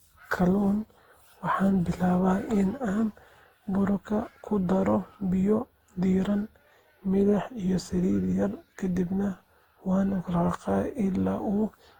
kalluun, waxaan billaabaa in aan burka ku daro biyo diirran, milix iyo saliid yar kadibna waan walaaqaa ilaa uu